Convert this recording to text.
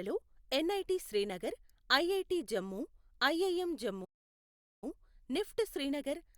NIT Srinagar, IIT Jammu, IIM Jammu, NIFT Srinagar,